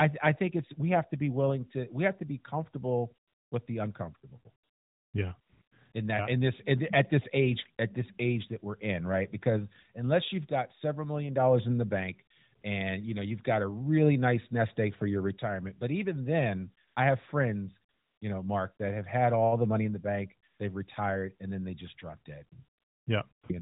I I think it's we have to be willing to we have to be comfortable with the uncomfortable. Yeah, in that yeah. in this in, at this age at this age that we're in right because unless you've got several million dollars in the bank and you know you've got a really nice nest egg for your retirement but even then i have friends you know mark that have had all the money in the bank they've retired and then they just drop dead yeah you